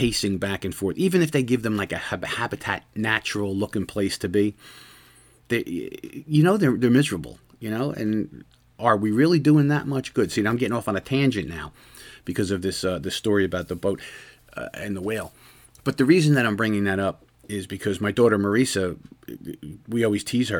pacing back and forth. Even if they give them like a habitat, natural looking place to be, they, you know, they're, they're miserable, you know? And are we really doing that much good? See, I'm getting off on a tangent now because of this, uh, this story about the boat uh, and the whale. But the reason that I'm bringing that up is because my daughter Marisa, we always tease her.